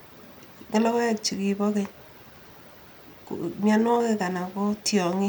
logoek chu kibo keny mianwogik anan ko tiongiik.